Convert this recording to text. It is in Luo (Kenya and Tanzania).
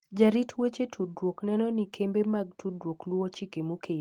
Jarit weche tudruok neno ni kembe mag tudruok luwo chike moketi.